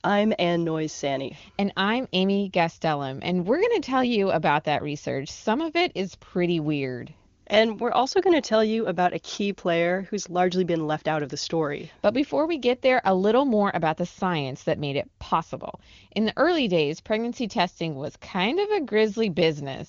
I'm Anne Noyes Saini. And I'm Amy Gastelum, and we're going to tell you about that research. Some of it is pretty weird. And we're also going to tell you about a key player who's largely been left out of the story. But before we get there, a little more about the science that made it possible. In the early days, pregnancy testing was kind of a grisly business.